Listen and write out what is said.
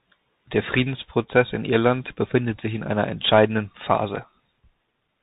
Der Friedensprozess in Irland befindet sich in einer entscheidenden Phase.